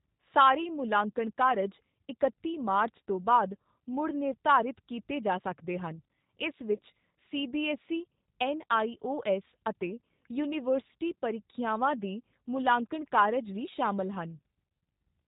ਸਾਰੇ ਮੁਲਾਂਕਣ ਕਾਰਜ ਇਕੱਤੀ ਮਾਰਚ ਤੋਂ ਬਾਅਦ ਮੁੜ ਨਿਰਧਾਰਿਤ ਕੀਤੇ ਜਾ ਸਕਦੇ ਹਨ, ਇਸ ਵਿੱਚ C B S E, N I O S ਅਤੇ ਯੂਨੀਵਰਸਿਟੀ ਪਰੀਖਿਆਵਾਂ ਦੇ ਮੁੱਲਾਂਕਣ ਕਾਰਜ ਵੀ ਸ਼ਾਮਿਲ ਹਨ।